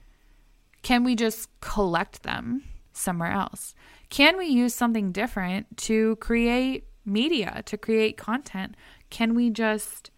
Can we just collect them somewhere else? Can we use something different to create media, to create content? Can we just